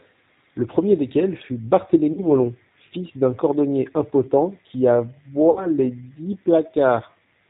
Le premier desquels fut Barthélemy Mollon, fils d'un cordonnier, impotent, qui avoit lesdicts placards.